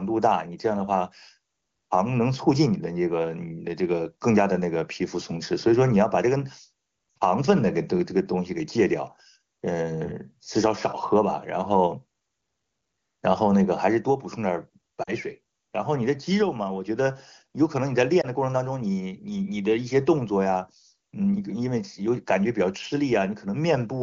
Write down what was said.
度大，你这样的话，糖能促进你的这个你的这个更加的那个皮肤松弛。所以说你要把这个糖分的给这个这个东西给戒掉，嗯，至少少喝吧。然后然后那个还是多补充点儿白水。然后你的肌肉嘛，我觉得有可能你在练的过程当中，你你你的一些动作呀，嗯，你因为有感觉比较吃力啊，你可能面部